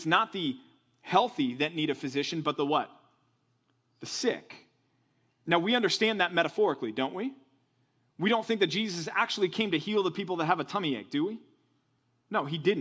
not the healthy that need a physician, but the what? the sick. Now, we understand that metaphorically, don't we? We don't think that Jesus actually came to heal the people that have a tummy ache, do we? No, he didn't.